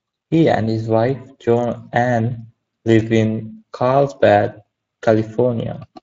He and his wife JoAnn live in Carlsbad, California.